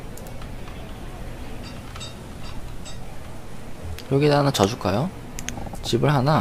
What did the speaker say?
여기다 하나 져줄까요? 집을 하나